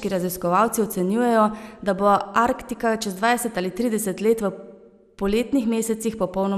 raziskovalci ocenjujejo, da bo Arktika čez dvajset ali trideset let v poletnih mesecih popolnoma